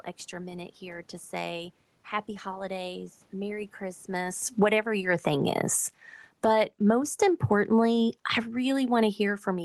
extra minute here to say happy holidays, Merry Christmas, whatever your thing is. But most importantly, I really want to hear from you.